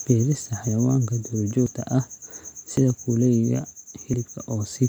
Beerista xayawaanka duurjoogta ah sida kuleyga hilibka oo sii